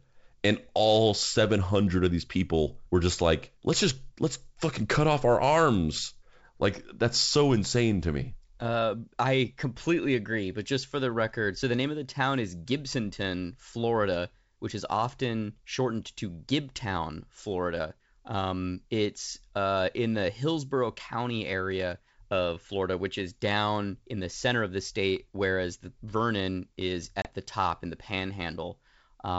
and all 700 of these people were just like let's just let's fucking cut off our arms like that's so insane to me uh, I completely agree, but just for the record, so the name of the town is Gibsonton, Florida, which is often shortened to Gibtown, Florida. Um, it's uh, in the Hillsborough County area of Florida, which is down in the center of the state, whereas the Vernon is at the top in the Panhandle.